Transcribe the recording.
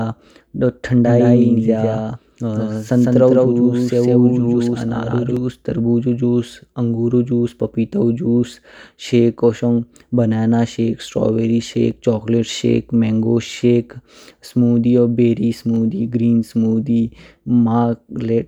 डोछ ठंडाई निज्या, संतरा जूस, सेवु जूस, अनारु जूस, तरबुजौ जूस। पपीतौ जूस, शेखो शोंग banana shake, strawberry shake, chocolate shake, mango shake. स्मूथीओ बेरी स्मूदी। ग्रीन स्मूदी, मर